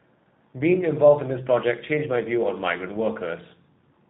being involved in this project changed my view on migrant workers